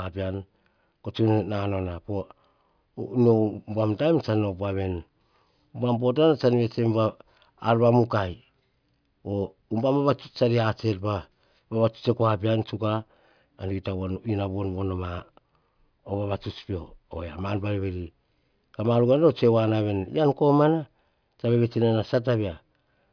kua pian ko tsi no na nau na no umbaim taim tsan op wa veni, umbam potana tsa vets tsem ar va mukai. Umbam vavatsuts tsa re ots eir pa vavatsuts er po kua pean tsuk ar kia ta von von nom oh vavatsuts pio, oria buar veri ka mar veri to tsue nor veni, ka mar veri to tsue wa nor veni, yian komana tsa vets ina na sata via